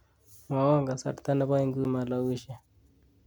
mwowon kasarta nepo inguni malausia